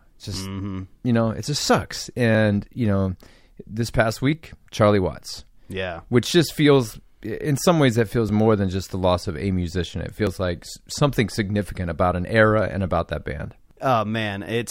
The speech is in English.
just mm-hmm. you know, it just sucks. And you know, this past week, Charlie Watts. Yeah, which just feels. In some ways, that feels more than just the loss of a musician. It feels like something significant about an era and about that band. Oh man, it's